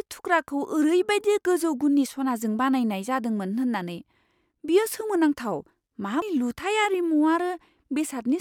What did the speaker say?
थुख्राखौ ओरैबायदि गोजौ गुननि सनाजों बानायनाय जादोंमोन होन्नानै। बेयो सोमोनांथाव माबोरै लुथाइ आरिमु आरो बेसादनि